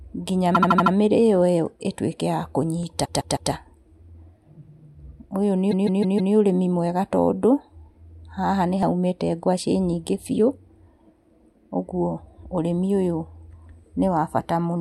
nginya mĩrĩo ĩyo ĩtuĩke ya kũnyita. Ũyũ nĩ ũrĩmi mwega tondũ, haha nĩ haumĩte ngwacĩ nyingĩ biũ, oguo ũrĩmi ũyũ nĩwabata mũno.